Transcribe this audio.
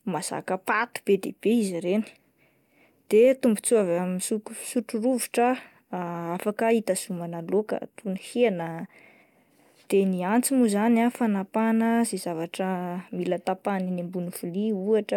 mahazaka paty be dia be izy ireny, de tombotsoa avy amin'ny sok-sotro rovitra afaka hitazomana laoka toy ny hena, de ny antsy moa zany ah fanapahana izay zavatra mila tapahina eny ambony vilia, ohatra